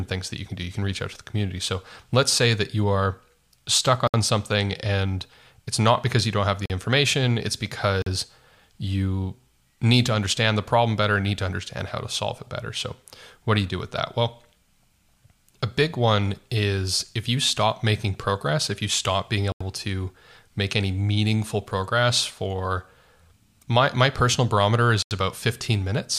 things that you can do. You can reach out to the community. So let's say that you are stuck on something and it's not because you don't have the information, it's because you need to understand the problem better, and need to understand how to solve it better. So, what do you do with that? Well, a big one is if you stop making progress, if you stop being able to make any meaningful progress for my, my personal barometer is about 15 minutes.